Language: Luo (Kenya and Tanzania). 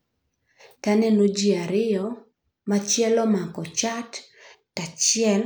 taneno jii ariyo machiel omako chat tachiel